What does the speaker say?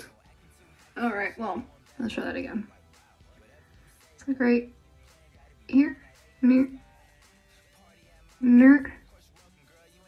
Alright, well, let's try that again. It's like right here, near, near,